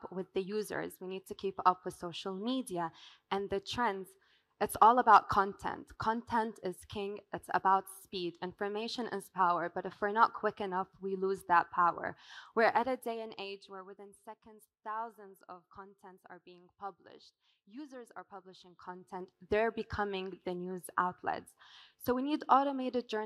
with the users, we need to keep up with social media and the trends it's all about content. Content is king. It's about speed. Information is power. But if we're not quick enough, we lose that power. We're at a day and age where within seconds, thousands of contents are being published. Users are publishing content. They're becoming the news outlets. So we need automated